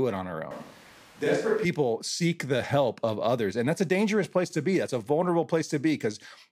it on our own. Desperate people seek the help of others. And that's a dangerous place to be. That's a vulnerable place to be because